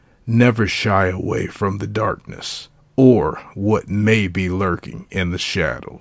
never shy away from the darkness or what may be lurking in the shadows.